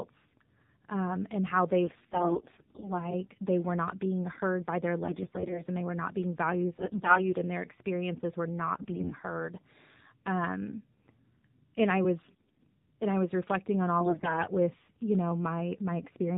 assaults. Um, and how they felt like they were not being heard by their legislators and they were not being values, valued and their experiences were not being heard. Um, and I was and I was reflecting on all of that with, you know, my my experience